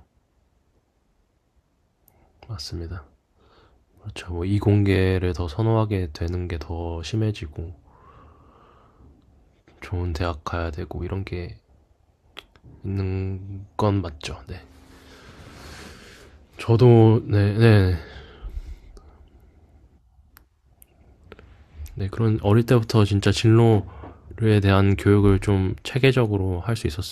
맞습니다. 그렇죠. 뭐 이공계를 더 선호하게 되는 게 더 심해지고 좋은 대학 가야 되고 이런 게 있는 건 맞죠. 네. 저도 네네 네, 네. 네, 그런 어릴 때부터 진짜 진로에 대한 교육을 좀 체계적으로 할 수